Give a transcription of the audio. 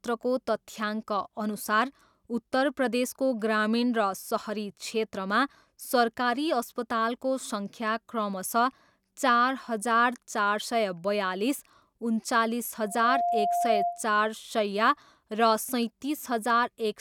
सत्रको तथ्याङ्कअनुसार उत्तर प्रदेशको ग्रामीण र सहरी क्षेत्रमा सरकारी अस्पतालको सङ्ख्या क्रमशः चार हजार चार सय बयालिस, उन्चालिस हजार एक सय चार शय्या र सैँतिस हजार एक